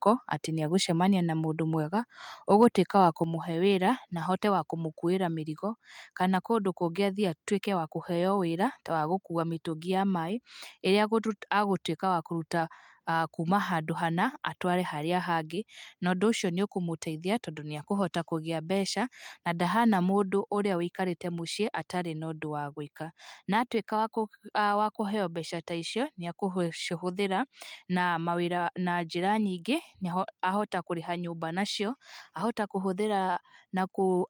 atĩ nĩ egũcemania na mũndũ mwega ũgũtwĩka wa kũmũhe wĩra na ahote wa kũmũkuĩra mĩrigo kana kũndũ kũngĩ athiĩ atwĩke wa kũheo wĩra wa gũkua mĩtũngi ya maĩ ĩrĩa agũtuĩka wa kũruta kuma handũ hana atware harĩa hangĩ na ũndũ ũcio nĩ ũkũmũteithia tondũ nĩ ekũhota kũgĩa mbeca na ndahana mũndũ ũrĩa ũikarĩte mũciĩ atarĩ na ũndũ wa gwĩka na atwĩka wa kũheo mbeca ta icio nĩ agũcihuthĩra na njĩra nyingĩ, ahota kũrĩha nyumba nacio, ahota kũhũthĩra